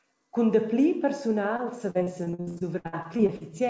«Cun dapli persunal savessen nus luvrar pli efficient»,